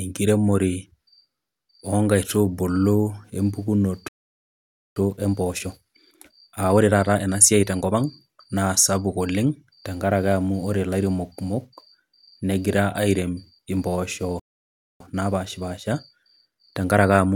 enkiremore onkaitubulu empukunoto emposho, ah ore taata enasiai tenkop ang, na sapuk oleng, tenkaraki amu ore lairemok kumok, negira airem impoosho napashipasha, tenkaraki amu